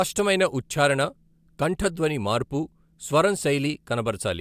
స్పష్టమైన ఉచ్ఛారణ కంఠధ్వని మార్పు స్వరం శైలి కనబరచాలి.